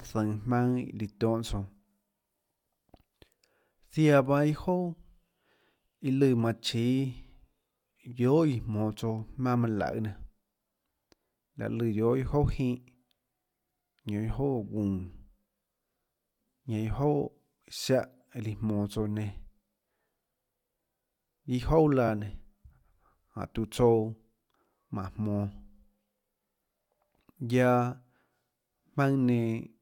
ziaã pahâ iâ jouà iâ lùã manã chíâ guiohà iã jmonå tsouã jmaønâ manã laøê nenã liaê lùã guiohà iâ jouà jínhã ñanã iâ jouà óå gúunå ñanã iâ jouà ziáhã líã jmonå tsouã iã nenã iâ jouà laã nénå jáhå tiuã tsouã mánhå jmonå guiaâ jmaønâ nenã